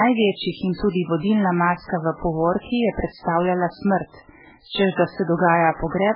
največjih in tudi vodilna maska v povorki je predstavljala Smrt, češ da se dogaja pogreb